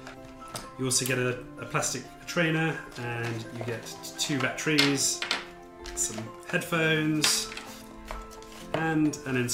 You also get a, a plastic trainer and you get two batteries, some headphones, and an